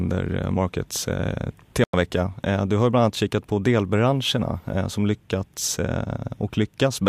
under eh, Markets eh, temavecka. Du har bland annat kikat på delbranscherna som lyckats och lyckas